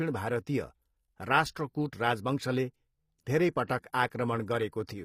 भारतीय राष्ट्रकुट राजवंशले धेरैपटक आक्रमण गरेको थियो।